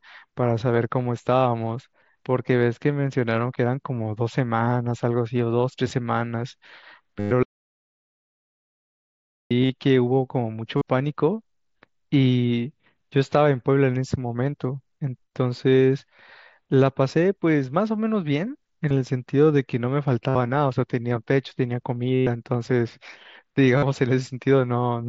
para saber cómo estábamos, porque ves que mencionaron que eran como dos semanas, algo así, o dos, tres semanas, pero sentí que hubo como mucho pánico y yo estaba en Puebla en ese momento, entonces la pasé pues más o menos bien en el sentido de que no me faltaba nada, o sea, tenía pecho, tenía comida, entonces digamos en ese sentido no, no